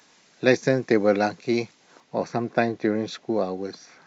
lessons they were lucky or sometime during school hours